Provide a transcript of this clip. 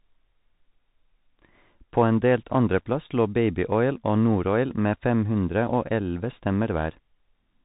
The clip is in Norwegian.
På en delt andreplass lå "Babyoil" og "Noroil" med 511 stemmer hver.